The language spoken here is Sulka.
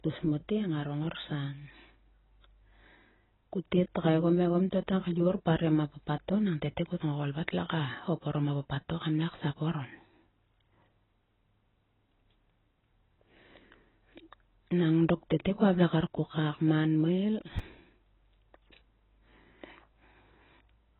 tgus mote ngaro ngorsang. Ko tet tkaegom egom to kyor parem a papat to nang ko tngokol vat tle khop orom a papat to kamle ksap orom. Nang dok tete koa vle kar ko kak man meil